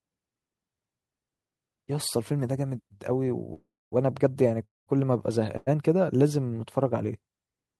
يا اسطى الفيلم ده جامد قوي وانا بجد يعني كل ما ابقى زهقان كده لازم اتفرج عليه